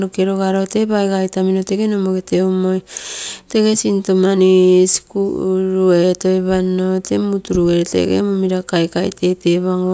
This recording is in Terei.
noke logaro tee paiga itamino tege nomoge teummoi tege sinto mani sikuru etoipanno tee muu turugene tege mumira kaikai tete pangu